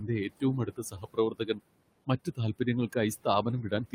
എന്റെ ഏറ്റവും അടുത്ത സഹപ്രവർത്തകൻ മറ്റ് താൽപ്പര്യങ്ങൾക്കായി സ്ഥാപനം വിടാൻ